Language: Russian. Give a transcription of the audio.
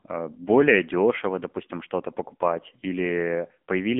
э, более дешево, допустим, что-то покупать, или появились